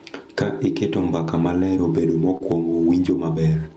Ka iketo mbaka maler obed mokuongo, winjo maber,